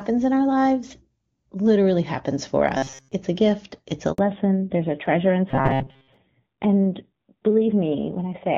happens in our lives literally happens for us. It's a gift, it's a lesson, there's a treasure inside. And believe me when I say